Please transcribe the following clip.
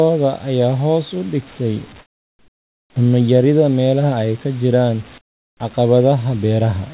lo'da lo'da ayaa hoos u dhigtay cunno yarida meelaha ay ka jiraan caqabadaha beeraha.